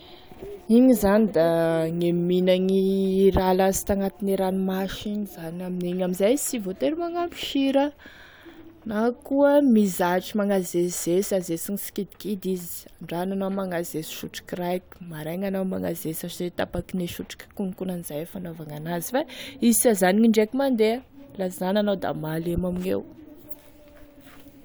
Igny zany da gne minagny e raha lasta anatigne ranomasy igny zany amign'iny amin'izay sy voatery magnampy sira, na koa mizatra magnazesizesy, azesigny sikidikidy izy androany anao magnazesy sotroky raiky, maraigny anao magnazesy tapiky ne sotroky akonany akonan'izay e fanaovagny an'azy fa izy sy hazanogny indraiky mandeha, laha sy izany anao da malemy amigneo.